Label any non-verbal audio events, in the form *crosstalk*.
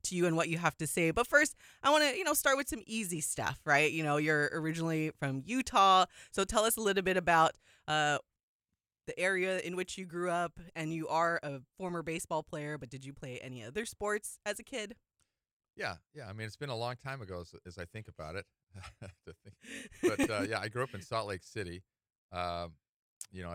to you and what you have to say. But first, I want to you know start with some easy stuff, right? You know, you're originally from Utah, so tell us a little bit about uh, the area in which you grew up, and you are a former baseball player, but did you play any other sports as a kid? Yeah, yeah. I mean, it's been a long time ago as, as I think about it. *laughs* to think. But uh, yeah, I grew up in Salt Lake City. Um, you know, I